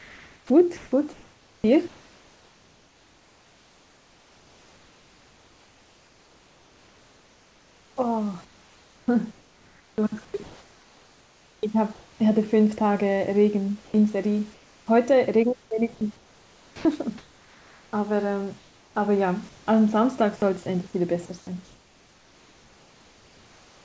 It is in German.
Gut, gut. Dir? Oh, du hast Glück. Ich hab, ich hatte fünf Tage Regen in Serie. Heute regnet es wenigstens. Aber, ähm, aber ja, am Samstag soll es endlich wieder besser sein.